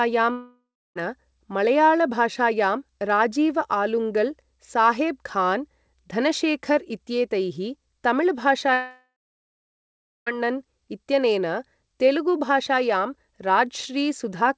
मळयाळ भाषायां राजीव् आलुङ्गल्, साहेब् खान्, धनशेखर् इत्येतैः, तमिळ भाषायां मलर्वन्नन् इत्यनेन तेलुगु भाषायां राज्श्री सुधाकरेण